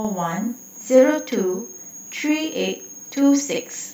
one zero two three eight two six